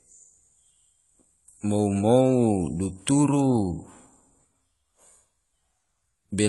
mou-mou, duturu,